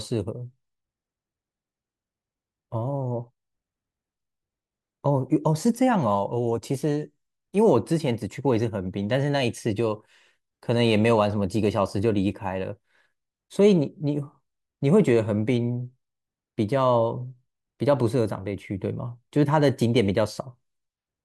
适合。哦哦哦，是这样哦。哦我其实因为我之前只去过一次横滨，但是那一次就可能也没有玩什么，几个小时就离开了。所以你你你会觉得横滨比较比较不适合长辈去，对吗？就是它的景点比较少。